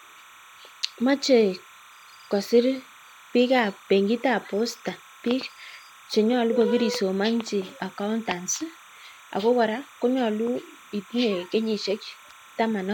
mache kosir bengiit tab posta bik chenyalu kokisomachi accountant Ako kora konyalu itinye kenyisiek taman